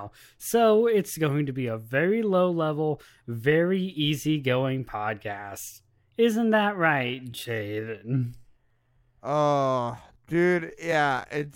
So it's going to be a very low level, very easygoing podcast. Isn't that right, Jaden? Oh, dude, yeah, it's